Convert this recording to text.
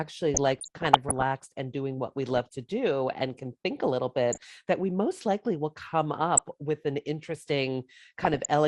actually like kind of relaxed and doing what we love to do and can think a little bit, that we most likely will come up with an interesting kind of